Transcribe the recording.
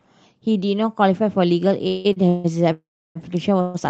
he did not qualify for legal aid and his application was